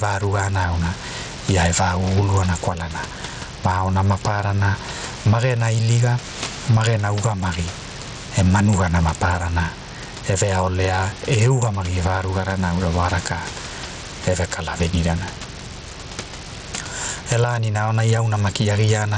va rugana auna, ia e va guguluana kwalana, iliga, magene ugamagi, e ma nugana mapara, e veaolea e e ugamagi e varugara aura wa raka, eve kala venirana. E laninai aona auna maki agiana.